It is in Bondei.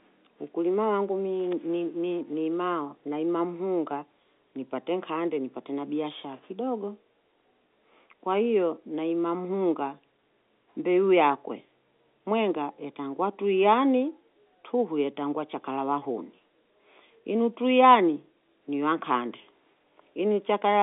Ukulima wangu ni- ni- ni mao na imamuhunga nipatenka ande nipatena biyasha akidogo. Kwa iyo na imamuhunga, mbe uyakwe. Mwenga etangwa tuyani, tuhu etangwa chakalawa huni. Inu tuyani ni wanga ande. Inu